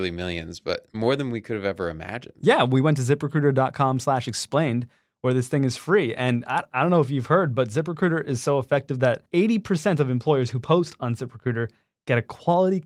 millions, but more than we could have ever imagined. Yeah, we went to ziprecruiter.com slash explained where this thing is free. And I, I don't know if you've heard, but ZipRecruiter is so effective that 80% of employers who post on ZipRecruiter get a quality